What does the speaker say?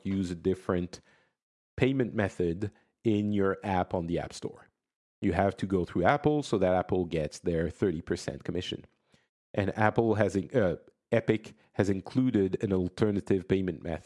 use a different payment method in your app on the App Store. You have to go through Apple so that Apple gets their 30% commission. And Apple has uh, Epic has included an alternative payment